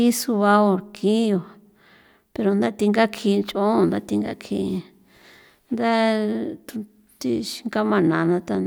thisubao kjio pero ndathi ngakji nch'o ndathi ngakjin nda thu thixi ngamana na tan